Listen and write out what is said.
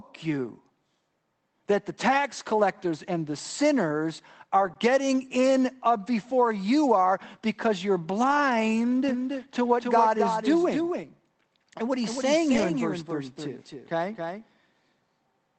you that the tax collectors and the sinners are getting in before you are because you're blind to what God is doing. And what he's saying here in verse 32, okay,